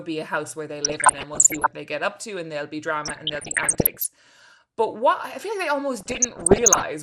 be a house where they live in and we'll see what they get up to and there'll be drama and there'll be antics but what I feel like they almost didn't realize